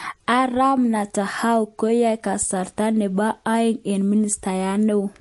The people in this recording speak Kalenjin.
Arap Netanyahu koyoe kasarta nebo aeng ko ministayat neo